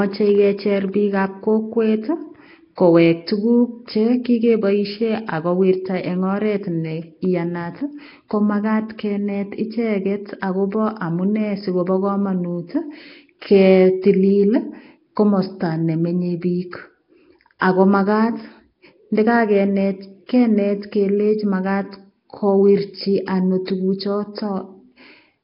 kecheeer biik ab kokweet ii ko week tuguuk che kikebaisheen ago wirtaa en oreet ne iyanaat ii ko magaat keneet ichegeet ii agobo kamanut amunei ketililit ii komostaa nemii biik ako magaat ndakakinrrt kenet kelechii magaat kowirchi ano tuguuk chotoon